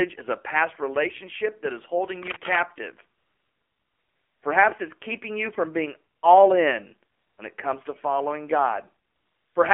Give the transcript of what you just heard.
is a past relationship that is holding you captive. Perhaps it's keeping you from being all in when it comes to following God.